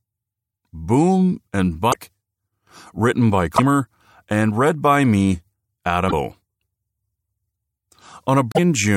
Boom and Atlantic, written by Eamer and read by me, Adam Dubow. On a in